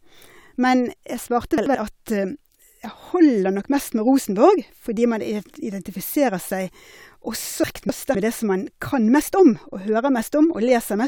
Men jeg svarte vel at jeg holder nok mest med Rosenborg, fordi man iet identifiserer seg også sterkt med det som man kan mest om og hører mest om og leser